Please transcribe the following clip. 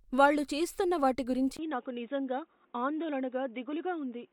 వాళ్ళు చేస్తున్న వాటి గురించి నాకు నిజంగా ఆందోళనగా, దిగులుగా ఉంది.